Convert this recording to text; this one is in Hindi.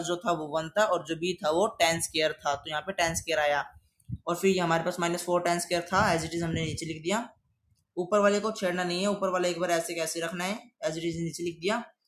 जो था वो वन था और जो बी था वो टेन स्केयर था तो यहाँ पे टेन स्केयर आया और फिर ये हमारे पास माइनस फोर टेन स्केयर था एज इट इज़ हमने नीचे लिख दिया ऊपर वाले को छेड़ना नहीं है ऊपर वाला एक बार ऐसे कैसे रखना है एज इट इज नीचे लिख दिया